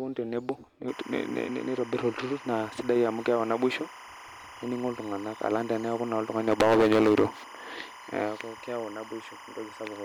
tenebo neitobir olturur naa sidai amu keyau naboisho neningo iltunganak alang teneeku oltungani obo ake openy oloito. Neeku keyau naboisho entoki sapuk